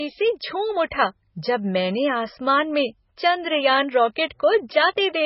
से झूम उठा जब मैंने आसमान में चंद्रयान रॉकेट को जाते